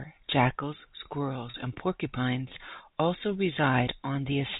jackals, squirrels and porcupines also reside on the